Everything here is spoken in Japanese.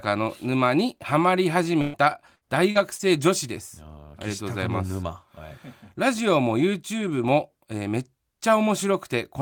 高の沼にはまり始めた大学生女子ですありがとうございます、はい、ラジオも YouTube も、えー、めっちゃ面白くてこ